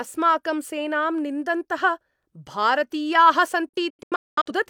अस्माकं सेनां निन्दन्तः भारतीयाः सन्ति इति मां तुदति।